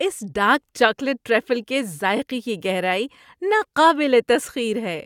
اس dark chocolate truffle کے ذائقے کی گہرائی ناقابل تسخیر ہے۔